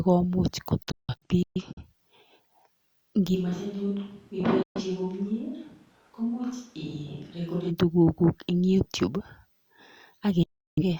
komuch kotoret piik ngimach anyun ipoishe komnyee komuch 'ii'recoerden tuguk kuuk eng' YouTube akiinde sokat